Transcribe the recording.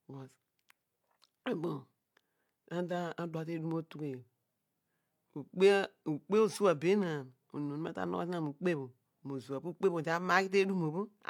bkos ana tu adua edun obho atu gheel ukpe osua be nu wepe bho odi abham aghi te dum obho ipo